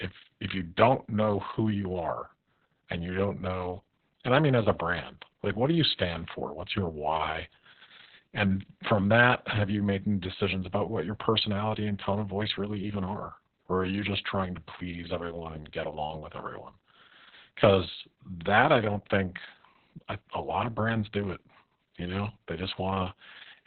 if if you don't know who you are and you don't know and I mean as a brand, like what do you stand for? What's your why? And from that, have you made any decisions about what your personality and tone of voice really even are? Or are you just trying to please everyone and get along with everyone? Because that I don't think I, a lot of brands do it. You know, they just want to,